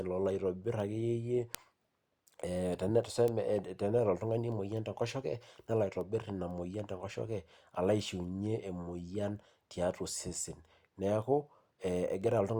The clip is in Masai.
oloaitobir ake iyie ee teneata oltungani emoyian tenkosheke nelo aitobiri inamoyian akeyie tenkosheke alo aishiunye inamoyiantiatua osesen neakuegira oltungani